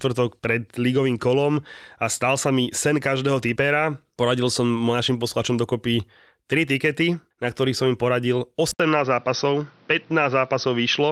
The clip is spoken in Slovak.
štvrtok pred ligovým kolom a stal sa mi sen každého typera. Poradil som našim poslačom dokopy 3 tikety, na ktorých som im poradil 18 zápasov, 15 zápasov vyšlo,